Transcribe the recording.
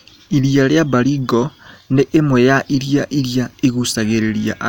Iria rĩa Baringo nĩ ĩmwe ya iria iria igucagĩrĩria